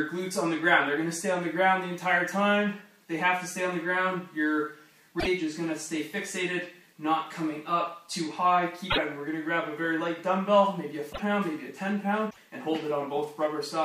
glutes on the ground. They're going to stay on the ground the entire time. They have to stay on the ground. Your rib cage is going to stay fixated, not coming up too high. Keep down. We're going to grab a very light dumbbell, maybe a 5 pound, maybe a 10 pound, and hold it on both rubber